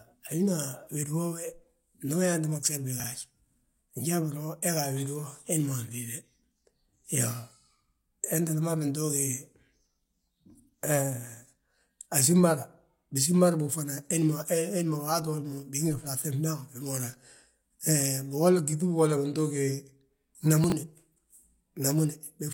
a wina wédi woo we ndi uyaanti mo glesi bége haj, jabura he ga a wédi wo, héd man a. Iyoo, hentele ma bintuugi, he asimbar, bisimbar bóg fana héd ma waatolo bigi ngi fraafi fndaŋ fi ma húri yaa. He gyíŧi bigolla bintuugi, namone, nemone,